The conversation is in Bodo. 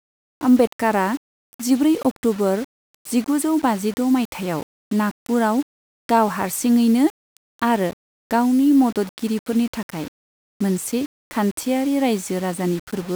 आम्बेडकारआ जिब्रै अक्ट'बर जिगुजौ बाजिद' मायथाइयाव नागपुरआव गाव हारसिङैनि आरो गावनि मददगिरिफोरनि थाखाय मोनसे खान्थियारि रायजो राजानि फोरबो